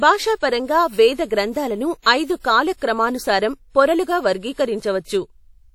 భాషాపరంగా, వేద గ్రంథాలను ఐదు కాల క్రమానుసారం పొరలుగా వర్గీకరించవచ్చు.